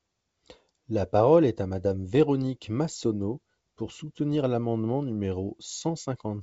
La parole est à Madame Véronique Massonneau, pour soutenir l’amendement numéro cent